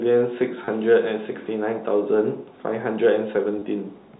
million six hundred and sixty nine thousand five hundred and seventeen